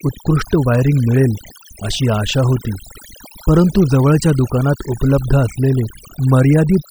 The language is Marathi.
उत्कृष्ट वायरिंग मिळेल अशी आशा होती, परंतु जवळच्या दुकानात उपलब्ध असलेले मर्यादित